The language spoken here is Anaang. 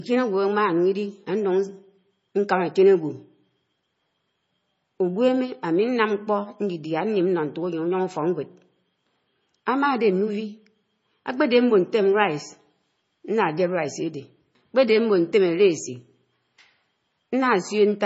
Echén ágwo̱ ámanuñ ili, nu̱n nkamá echén ágwo̱, ugweme ami ñno̱m ñkpo̱ ñdidia ñnim ñno̱ ntuk ejeñ úyo̱ho̱ ufo̱knwéd, amade nñuwi, ákpede m̃mo̱ ñtem Alesi, nnãdeo Alesi ãde, nñasio̱ ntõṉ.